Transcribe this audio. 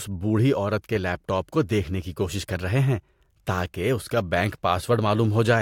بوڑھی عورت کے لیپ ٹاپ کو دیکھنے کی کوشش کر رہے ہیں تاکہ اس کا بینک پاس ورڈ معلوم ہو جائے۔